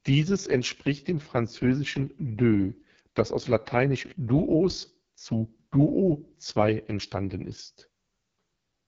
Dieses entspricht dem französischen "deux", das aus lateinisch "duos" zu "duo" „zwei“ entstanden ist.